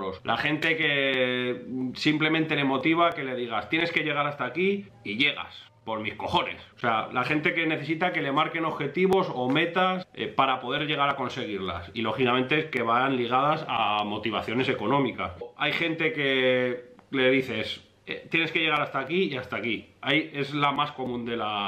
La gente que simplemente le motiva que le digas, tienes que llegar hasta aquí y llegas por mis cojones. O sea, la gente que necesita que le marquen objetivos o metas eh, para poder llegar a conseguirlas. Y lógicamente que van ligadas a motivaciones económicas. Hay gente que le dices, eh, tienes que llegar hasta aquí y hasta aquí Ahí es la más común de